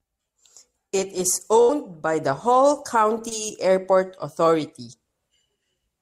It is owned by the Hall County Airport Authority.